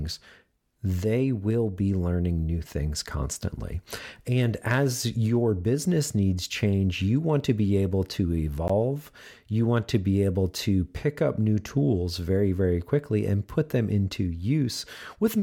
they will be learning new things constantly. And as your business needs change, you want to be able to evolve. You want to be able to pick up new tools very, very quickly and put them into use with